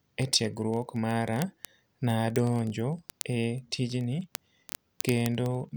e tiegruok mara nadonjo e tijni kendo